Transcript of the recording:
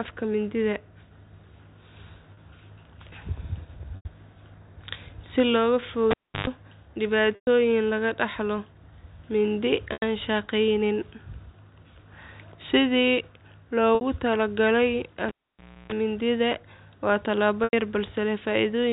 afka mindida si looga fogaado dhibaatooyin laga dhaxlo mindi aan shaqaynin sidii loogu talagalay. mindidu waa tallaabo yar balse leh faa’iidooyin